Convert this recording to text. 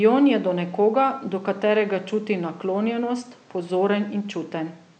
je do nekoga, do katerega čuti naklonjenost, pozoren in čuten.